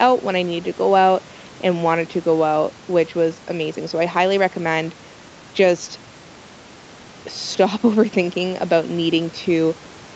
out when I needed to go out and wanted to go out, which was amazing. So I highly recommend just stop overthinking about needing to